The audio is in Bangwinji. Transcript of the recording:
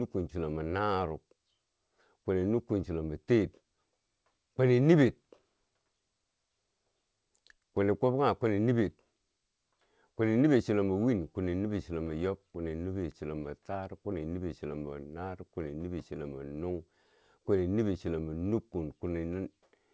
nukkun chilombo narob, kwini nukkun chilombo teer, kwini niber, kwini kwob kanghe kwini nibar, kwini niber chilombo win, kwini niber chilombo yob, kwini niber chilombo taar, kwini niber chilombo naar, kwini niber chilombo nuung, kwini niber chilombo nukkun, kwini